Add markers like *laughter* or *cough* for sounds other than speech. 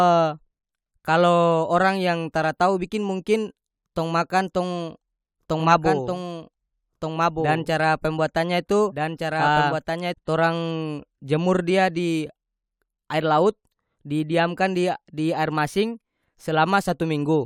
*hesitation* kalo orang yang tara tau bikin mungkin tong makan tong- tong mabo dan cara pembuatannya tu *hesitation* torang jemur dia di air laut didiamkan dia- di air masing selama satu minggu